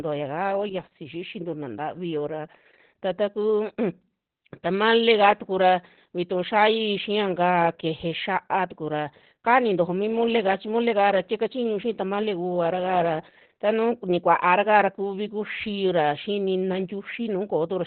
ya kaa kua xiasi xixintu na'a ntavi yoo ra, ta takuu tamaleka tukura vitu xiaii xiaa kaa keje xá'a tukura, kaa nitojo mi mole kaa chi mole kara tie kachiñu xii tamale kuara ra tanuu nikuuara kara kuvi kuxiura xii nina ntiuxi nuu ko'otu ra